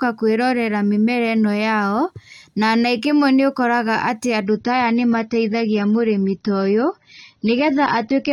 kwĩrorera mĩmera ĩno yao, na rĩngĩ rĩmwe nĩũkoraga atĩ andũ ata aya nĩmateithagia mũrĩmi ta ũyũ nĩgetha atuĩke